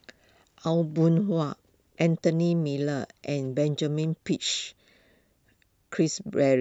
Aw Boon Haw Anthony Miller and Benjamin Peach Keasberry